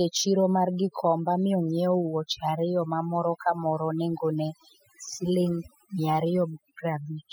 e chiro mar Gikomba mi ong'iewo wuoche ariyo ma moro ka moro nengone ne Sh250.